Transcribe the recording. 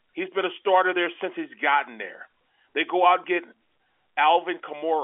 He's been a starter there since he's gotten there. They go out and get Alvin Kamara.